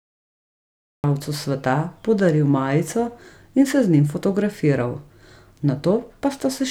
igralcu sveta podaril majico in se z njim fotografiral, nato pa sta se